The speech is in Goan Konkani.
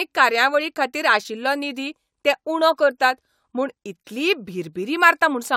कार्यावळींखातीर आशिल्लो निधी ते उणो करतात म्हूण इतली भिरभिरी मारता म्हूण